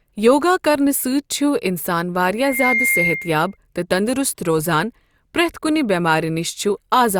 یوگا کَرنہٕ سۭتۍ چھُ اِنسان واریاہ زیادٕ صحت یاب تہٕ تَندرُست روزان پرٮ۪تھ کُنہِ بیمارۍ نِش چھُ آزاد